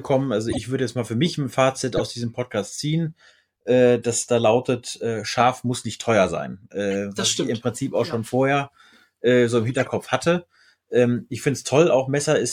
angekommen. Also ich würde jetzt mal für mich ein Fazit aus diesem Podcast ziehen, äh, dass da lautet, äh, scharf muss nicht teuer sein. Äh, das was stimmt. ich im Prinzip auch ja. schon vorher äh, so im Hinterkopf hatte. Ähm, ich finde es toll, auch Messer ist,